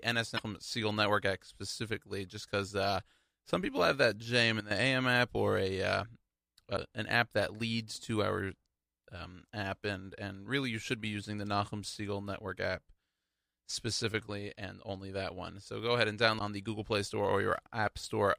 NSN Nachum Segal Network app specifically, just because uh, some people have that JM in the AM app or a uh, uh, an app that leads to our um, app, and and really you should be using the Nachum Segal Network app specifically and only that one. So go ahead and download on the Google Play Store or your App Store